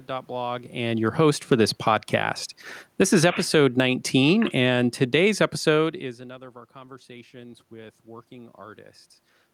Dot Blog, and your host for this podcast. This is episode 19, and today's episode is another of our conversations with working artists.